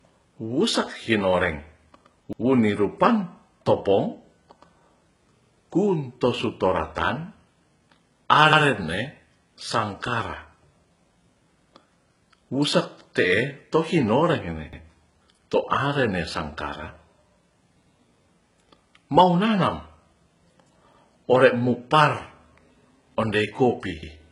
wusak hinoreng wo nirupan topong kun tosu toratan arene sangkara wusak te'e toarene sangkara maunanam ore mu par ondei kopi